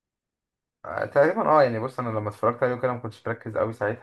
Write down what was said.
آه، تقريبا اه يعني بص انا لما اتفرجت عليه كده ما كنتش مركز قوي ساعتها